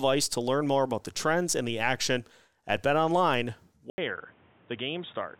device to learn more about the trends and the action at betonline where the game starts.